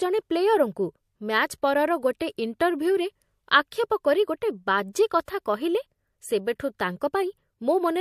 ଜଣେ ପ୍ଲେୟରଙ୍କୁ, ମ୍ୟାଚ୍ ପରର ଗୋଟେ ଇଣ୍ଟରଭ୍ୟୁରେ, ଆକ୍ଷେପ କରି ଗୋଟେ ବାଜେ କଥା କହିଲେ, ସେବେଠୁ ତାଙ୍କ ପାଇଁ ମୋ' ମନରେ